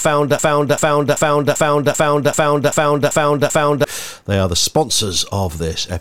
founder They are the sponsors of this